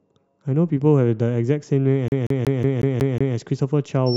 I know people have the exact name as Christopher Chia Wong Lin Ken and Lee